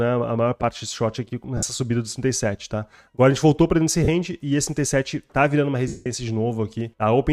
né, a maior parte desse short aqui nessa subida dos 37, tá? Agora a gente voltou para nesse range e esse 37 tá virando uma resistência de novo aqui. A Open